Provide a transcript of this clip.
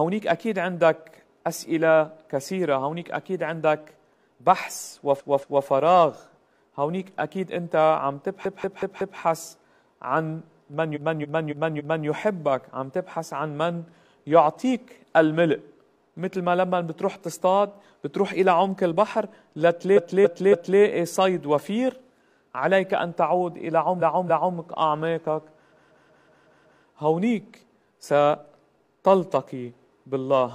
هونيك أكيد عندك أسئلة كثيرة هونيك أكيد عندك بحث وفراغ هونيك أكيد أنت عم تبحث عن من يحبك عم تبحث عن من يعطيك الملء مثل ما لما بتروح تصطاد بتروح إلى عمق البحر لتلاقي صيد وفير عليك أن تعود إلى عمق أعماقك هونيك ستلتقي بالله